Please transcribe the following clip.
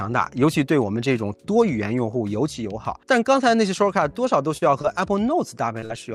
大，尤其对我们这种多语言用户尤其友好。但刚才那些 shortcut 多少都需要和 Apple Notes 搭配来使